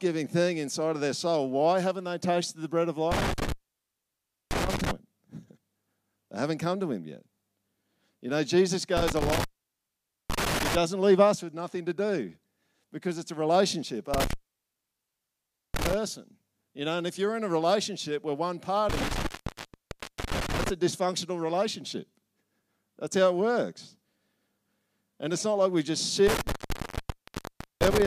giving thing inside of their soul. Why haven't they tasted the bread of life? Him. they haven't come to Him yet. You know, Jesus goes doesn't leave us with nothing to do because it's a relationship person. You know, and if you're in a relationship where one party a dysfunctional relationship. That's how it works. And it's not like we just sit